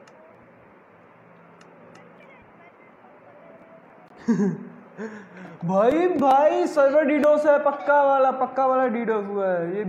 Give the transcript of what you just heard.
भाई भाई server DDoS है पक्का वाला पक्का वाला डीडोस हुआ है ये